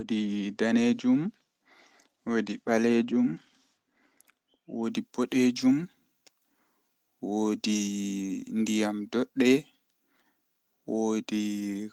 Taalel taalel jannata booyel, Woodi bingel feere don joodi haa nder suudu maako sei o